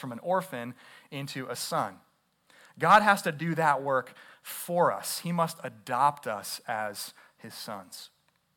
from an orphan into a son. God has to do that work for us, He must adopt us as His sons.